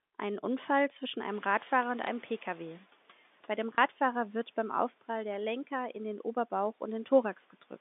Ein Unfall zwischen einem Radfahrer und einem Pkw. Bei dem Radfahrer wird beim Aufprall der Lenker in den Oberbauch und den Thorax gedrückt.